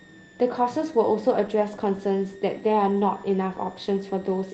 the courses will also address concerns that there are not enough options for those